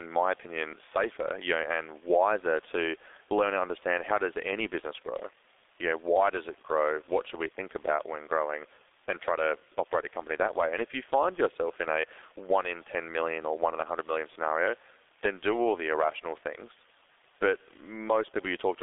in my opinion safer you know, and wiser to learn and understand how does any business grow you know why does it grow what should we think about when growing and try to operate a company that way and if you find yourself in a 1 in 10 million or 1 in 100 million scenario then do all the irrational things but most people you talk